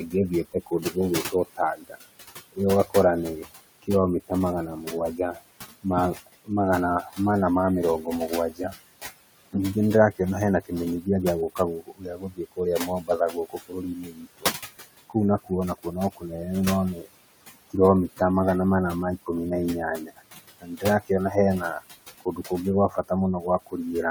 ĩngĩ ĩthiĩte Tanga, ĩyo ũgakora nĩ kiromita magana mũgwanja ma magana mana ma mĩrongo mũgwanja. Ningĩ nĩ ndĩrakĩona hena kĩmenyithia gĩa gũthiĩ kũrĩa Mombasa gũkũ bũrũri-inĩ witũ. Kũu nakuo no kũnene no nĩ kiromita magana mana ma ikũmi na inyanya. Na nĩ ndĩrakĩona hena kũndu kũngĩ gwa bata mũno gwa kũriĩra